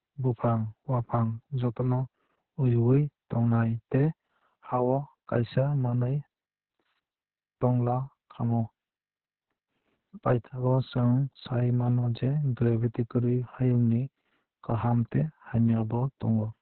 bufang wafang jotono uriwui tongnai tei ha o kaisa manwui tonglakhamu. Piathago chwng sai mano je gravity kwrwui hayung ni kaham tei hamya bo tongo.